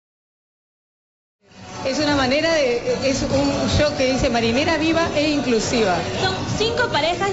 con capacidades diferentes, es una manera de, es un show que dice marinera viva e inclusiva cinco parejas